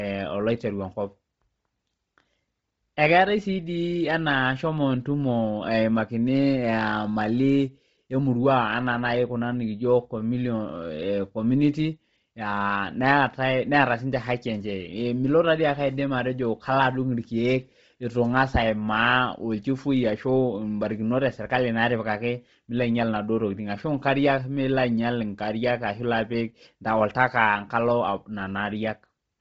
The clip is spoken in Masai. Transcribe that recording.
olaiterubenkop akeetae ai ashomo entumo emakini ntokitin emurua anaa nai ena nikijo community neeta haki enye milo nai ashomo alo adung irkiek itu ingasa aimaa mbarikinot eserkali ashu iko ainyal nkariak ashu ilo apik oltaka enkalo nona ariak.